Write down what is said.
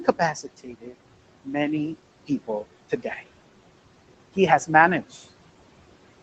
incapacitated many people today. He has managed,